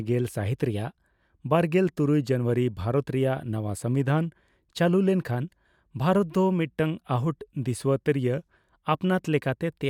ᱢᱚᱲᱮᱜᱮᱞ ᱥᱟᱦᱤᱛ ᱨᱮᱭᱟᱜ ᱵᱟᱨᱜᱮᱞ ᱛᱩᱨᱩᱭ ᱡᱟᱱᱩᱣᱟᱨᱤ ᱵᱷᱟᱨᱚᱛ ᱨᱮᱭᱟᱜ ᱱᱟᱣᱟ ᱥᱚᱝᱵᱤᱫᱷᱟᱱ ᱪᱟᱹᱞᱩ ᱞᱮᱱᱠᱷᱟᱱ ᱵᱷᱟᱨᱚᱛ ᱫᱚ ᱢᱤᱫᱴᱟᱝ ᱟᱦᱩᱴ ᱫᱤᱥᱩᱣᱟᱹᱛᱟᱹᱨᱤᱭᱟᱹ ᱟᱹᱯᱱᱟᱹᱛ ᱞᱮᱠᱟᱛᱮ